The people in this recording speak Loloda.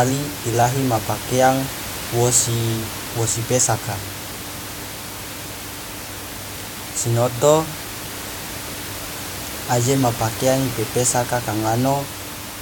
tagali tilahi ma pakeang wosi wosi pesaka sinoto aje ma pakeang ipepesaka kangano